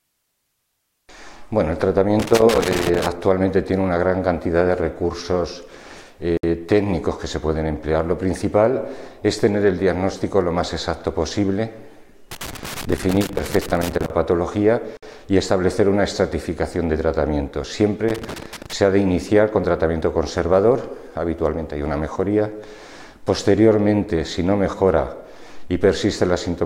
Bueno, el tratamiento eh, actualmente tiene una gran cantidad de recursos eh, técnicos que se pueden emplear. Lo principal es tener el diagnóstico lo más exacto posible, definir perfectamente la patología y establecer una estratificación de tratamiento. Siempre se ha de iniciar con tratamiento conservador, habitualmente hay una mejoría. Posteriormente, si no mejora y persiste la